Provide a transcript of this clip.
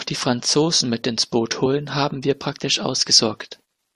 die Franzosen mit ins Boot holen, haben wir praktisch ausgesorgt.